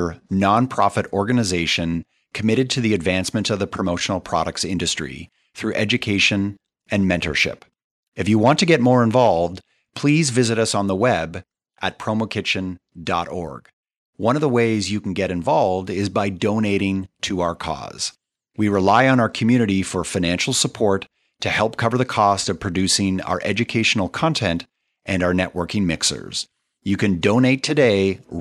nonprofit organization committed to the advancement of the promotional products industry through education and mentorship. If you want to get more involved, please visit us on the web at promokitchen.org. One of the ways you can get involved is by donating to our cause. We rely on our community for financial support to help cover the cost of producing our educational content and our networking mixers. You can donate today